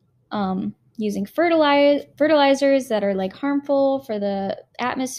um using fertilize, fertilizers that are like harmful for the atmosphere.